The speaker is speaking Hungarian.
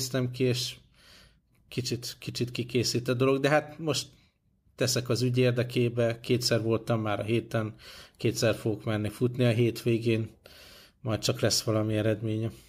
néztem ki, és kicsit, kicsit kikészít a dolog, de hát most teszek az ügy érdekébe, kétszer voltam már a héten, kétszer fogok menni futni a hétvégén, majd csak lesz valami eredménye.